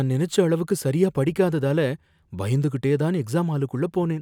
நனைச்ச அளவுக்கு சரியா படிக்காததால பயந்துக்கிட்டே தான் எக்ஸாம் ஹாலுக்குள்ள போனேன்